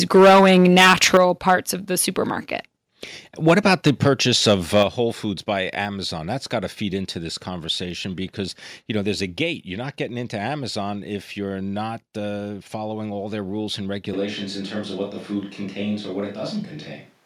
growing natural parts of the supermarket. What about the purchase of uh, Whole Foods by Amazon? That's got to feed into this conversation because you know there's a gate. You're not getting into Amazon if you're not uh, following all their rules and regulations in terms of what the food contains or what it doesn't contain.